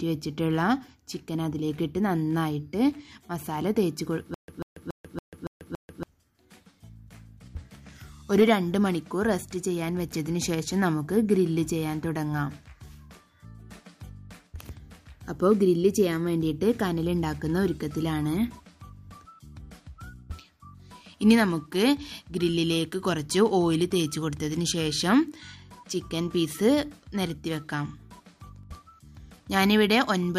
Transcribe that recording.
വെച്ചിട്ടുള്ള ചിക്കൻ അതിലേക്കിട്ട് നന്നായിട്ട് മസാല തേച്ച് ഒരു രണ്ട് മണിക്കൂർ റെസ്റ്റ് ചെയ്യാൻ വെച്ചതിന് ശേഷം നമുക്ക് ഗ്രില്ല് ചെയ്യാൻ തുടങ്ങാം അപ്പോൾ ഗ്രില്ല് ചെയ്യാൻ വേണ്ടിയിട്ട് കനലുണ്ടാക്കുന്ന ഒരുക്കത്തിലാണ് ഇനി നമുക്ക് ഗ്രില്ലിലേക്ക് കുറച്ച് ഓയിൽ തേച്ച് കൊടുത്തതിന് ശേഷം ചിക്കൻ പീസ് നിരത്തി വെക്കാം ഞാനിവിടെ ഒൻപത്